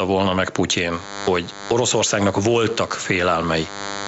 volna meg Putyin, hogy Oroszországnak voltak félelmei a